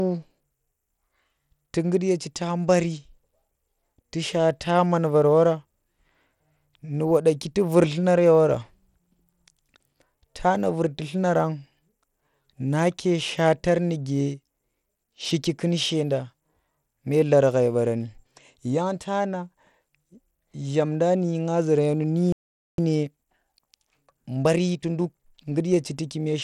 tu nggut ye chita mbaari tu shaata man var wora nu wadaki tu vur dlunar ye wara tana vurti dlunarang nake shatar nuke shiki kun she nɗa me dlar ghai barana tana zhamndani ngga zuran nyenu nudyine baari ku nduk nggut ye chiti kume